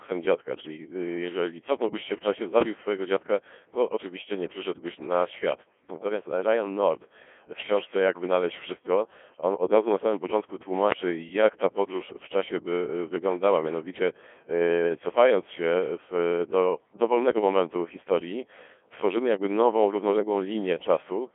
dziadka, czyli y, jeżeli cofnąłbyś się w czasie, zabił swojego dziadka, to oczywiście nie przyszedłbyś na świat. Natomiast Ryan Nord w książce Jak wynaleźć wszystko, on od razu na samym początku tłumaczy, jak ta podróż w czasie by y, wyglądała. Mianowicie, cofając się w, do dowolnego momentu historii, tworzymy jakby nową, równoległą linię czasu